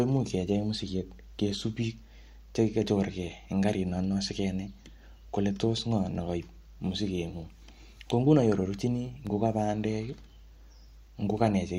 sikomuch kecheng masiket, kisub bik chekachorke en karit no sigenai kole tos ng'o nekaib masiket ng'ung. Ko ngunon oarorchini ngo kabandek ih , ngo kanee